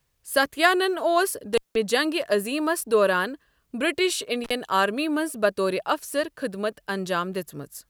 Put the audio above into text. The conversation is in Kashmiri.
ساتھیانَن اوس جنگِ عظیٖمَس دوران برٹش انڈین آرمی منٛز بطورِ اَفسَر خٔدمت انجام دِژمٕژ۔